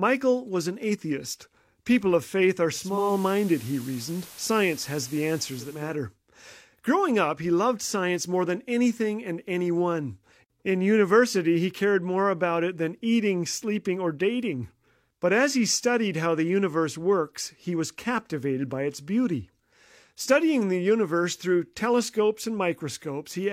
Michael was an atheist. People of faith are small minded, he reasoned. Science has the answers that matter. Growing up, he loved science more than anything and anyone. In university, he cared more about it than eating, sleeping, or dating. But as he studied how the universe works, he was captivated by its beauty. Studying the universe through telescopes and microscopes, he